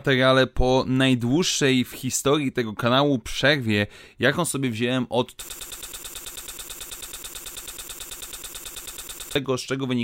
materiale po najdłuższej w historii tego kanału przerwie, jaką sobie wziąłem od dlaczego, z czego